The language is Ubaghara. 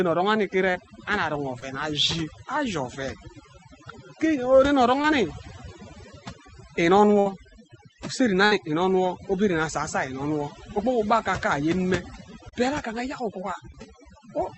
orong amin nghe iren anni arong oven ashi ashi oven ke ye ren orong anin innon wo use ren anin inon wo obie ren asaso ano innon wo okpog ugba akaka ayo ayen mme be agaha eyak uguga